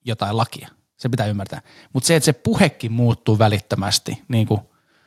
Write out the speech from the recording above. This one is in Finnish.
jotain lakia. Se pitää ymmärtää. Mutta se, että se puhekin muuttuu välittömästi, niin kuin,